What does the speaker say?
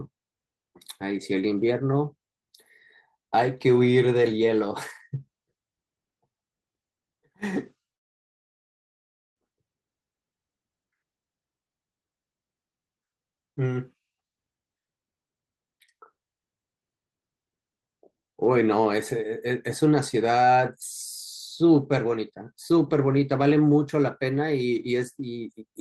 Ahí sí, el invierno hay que huir del hielo. Uy, no, es, es, es una ciudad súper bonita, súper bonita, vale mucho la pena y, y es, y,